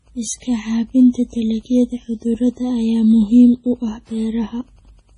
Iska caabbinta dalagyada cudurada ayaa muhiim u ah beeraha.